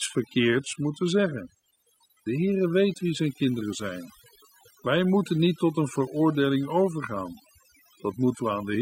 verkeerds moeten zeggen. De Heere weet wie zijn kinderen zijn. Wij moeten niet tot een veroordeling overgaan. Dat moeten we aan de